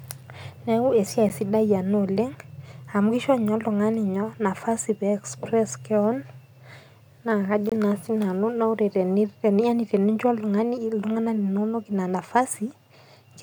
Neaku esiai sidai ena oleng', amu keisho ninye oltung'ani nafasi pee eiexpress kewon, naa kajo naa siinanu ore tenincho iltung'ana linono Ina napasi